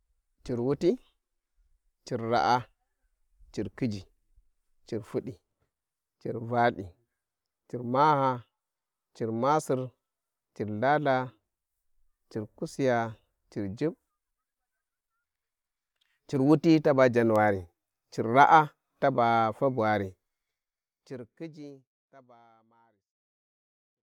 ﻿Cir wuti, cir ra`a, Cirkhiji, cir fudi cirvalthe Cir Maha, Cir masir, Cir lhatha, cir kusiya Cir jubbi, cir, Cir wuti taba January, Cir raa tabi February Cir khiji taba Maris dir